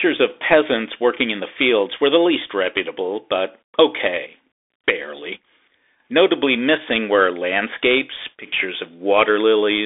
of peasants working in the fields were the least reputable, but okay, barely. Notably missing were landscapes, pictures of water lilies,